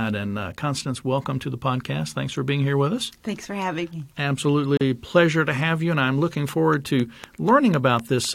And, uh, Constance, welcome to the podcast. Thanks for being here with us. Thanks for having me. Absolutely pleasure to have you, and I'm looking forward to learning about this